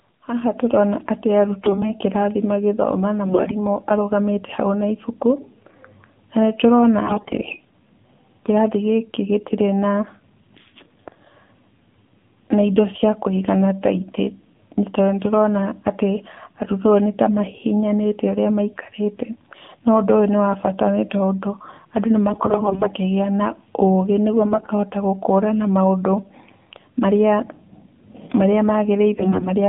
Haha tũrona atĩ arũtwo me kĩrathi magĩthoma na mũarimũ arũgamĩte haũ na ibũkũ, na nĩtũrona atĩ kĩrathi gĩkĩ gĩtirĩ na na indo cia kũigana ta itĩ nĩ to nĩtũrona atĩ arũtwo nĩtamahihinyanĩte ũrĩa maikarĩte. No ũndũ ũyũ nĩ wa bata nĩtondũ, adũ nĩmakoragwo makĩgĩa naũũgĩ nĩgũo makahota gũkũrana maũndũ, marĩa magĩrĩire na marĩa